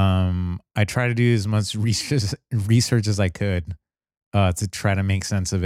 Um, I try to do as much research, research as I could uh, to try to make sense of